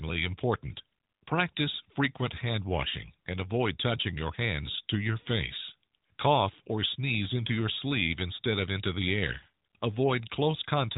important. Practice frequent hand washing and avoid touching your hands to your face. Cough or sneeze into your sleeve instead of into the air avoid close contact